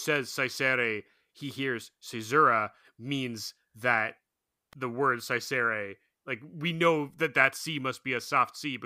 says Saicere, he hears Caesura means that the word Saicere, like we know that that C must be a soft C